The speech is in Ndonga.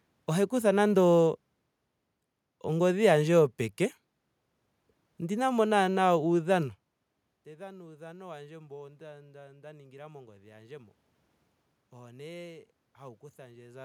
Ohandi kutha nando ongodhi yandje yopeke. ondina mo naana uudhano. te dhana uudhano wandje mbo nda- nda ningila mongodhi yandje mo. Owo nee hawu kuthandje